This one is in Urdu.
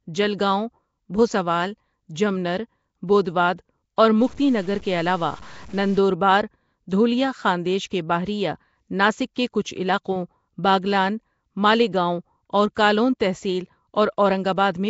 جلگاؤں بھوساوال، جمنر، بودواد اور مکتی نگرکے علاوہ نندوربار، دھولیہ خاندیش کے باہریہ ناسک کے کچھ علاقوں باگلان ، مالیگاؤں اور کالون تحصیل اور اورنگ آباد میں